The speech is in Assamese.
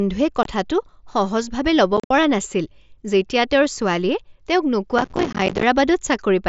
বন্ধুয়ে কথাটো সহজভাৱে ল'ব পৰা নাছিল যেতিয়া তেওঁৰ ছোৱালীয়ে তেওঁক নোকোৱাকৈ হায়দৰাবাদত চাকৰি